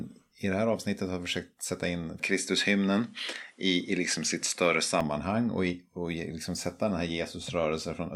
i det här avsnittet har vi försökt sätta in Kristushymnen i, i liksom sitt större sammanhang och, i, och liksom sätta den här Jesusrörelsen från